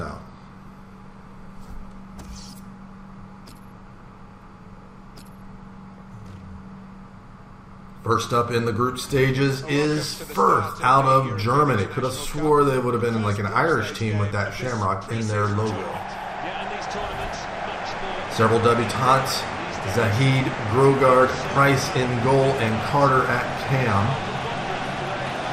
now. First up in the group stages is Fürth out of Germany. Could have swore they would have been like an Irish team with that shamrock in their logo. Several debutantes, Zahid, Grogard, Price in goal, and Carter at cam.